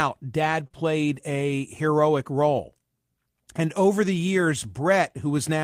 out. Dad played a heroic role. And over the years, Brett, who is